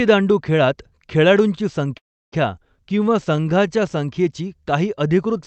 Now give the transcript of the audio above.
विटीदांडू खेळात खेळाडुंची संख्या किंवा संघाच्या संख्येची काही अधिकृत